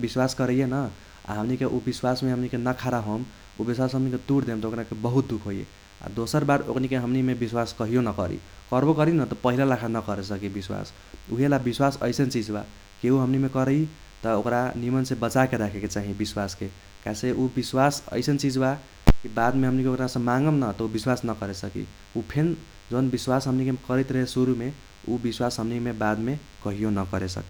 विश्वास करैये न आ हमनिके ऊ विश्वासमे हमनिके न खरा होम, ऊ विश्वास हमनिके तुददेम त ओक्राके बहुत दुख होईये। आ दोसर बार ओकनीके हमनिमे विश्वास कहियो न करी। कर्बो करी न त पहिला लखा न करेसकी विश्वास। त ऊहेला विश्वास अैसन चीज बा की ऊ हमनिमे करी त ओक्रा निमनसे बचाके राखेके चाही विश्वासके। काहेसे ऊ विश्वास अैसन चीज बा की बादमे हमनिके तोहरासे मागम न त ऊ विश्वास न करे सकी । ऊ फेन जौन विश्वास हमनिके करैत रही सुरुमे ऊ विश्वास हमनिमे बादमे कहियो न करेसकी